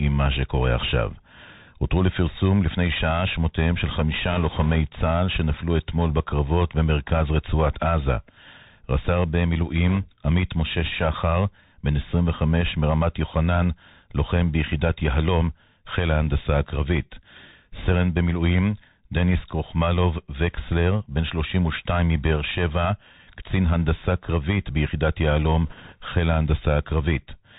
עם מה שקורה עכשיו. הותרו לפרסום לפני שעה שמותיהם של חמישה לוחמי צה"ל שנפלו אתמול בקרבות במרכז רצועת עזה. רס"ר במילואים עמית משה שחר, בן 25 מרמת יוחנן, לוחם ביחידת יהלום, חיל ההנדסה הקרבית. סרן במילואים דניס קרוכמלוב וקסלר, בן 32 מבאר שבע, קצין הנדסה קרבית ביחידת יהלום, חיל ההנדסה הקרבית.